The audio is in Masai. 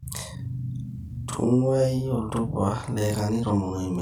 Tung`uayi oltupa idaikani tomon omiet